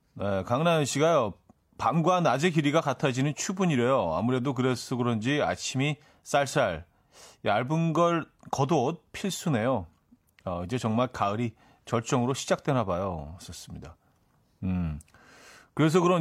네, 강나연 씨가요. 밤과 낮의 길이가 같아지는 추분이래요. 아무래도 그래서 그런지 아침이 쌀쌀. 얇은 걸 겉옷 필수네요. 어, 이제 정말 가을이 절정으로 시작되나 봐요. 썼습니다. 음. 그래서